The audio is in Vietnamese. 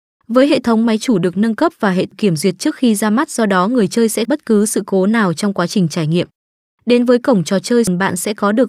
Với hệ thống máy chủ được nâng cấp và hệ được kiểm duyệt trước khi ra mắt do đó người chơi sẽ bất cứ sự cố nào trong quá trình trải nghiệm. Đến với cổng trò chơi sồn bạn sẽ có được